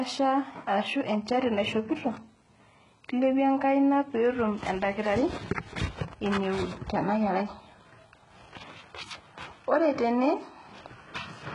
enkarasha arashu enchati naishopito, ilepie enkaina petum edakitari, eneud tenakerai. Ore tene,